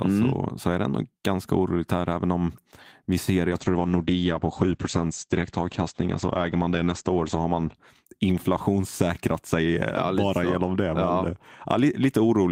mm. så, så är det ändå ganska oroligt här. Även om vi ser, jag tror det var Nordea på 7 direktavkastning. Alltså äger man det nästa år så har man inflationssäkrat sig eh, ja, bara så. genom det. Men, eh, Ja, li, lite